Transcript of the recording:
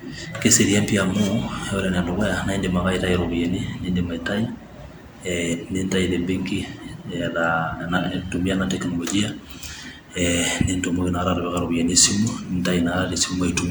keserian pi amu, ore enedukuya naindim ake aitayu iropiyiani nindim aitayu, eeh nintayu te benki nintumia ena tecnologia nitumoki atipika iropiyiani te simu nintayu te simu aitumia.